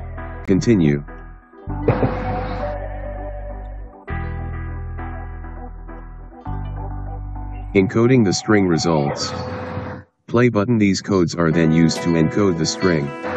Continue. Encoding the string results. Play button These codes are then used to encode the string.